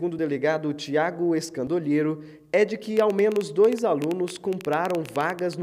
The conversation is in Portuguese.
o delegado Tiago Escandolheiro, é de que ao menos dois alunos compraram vagas no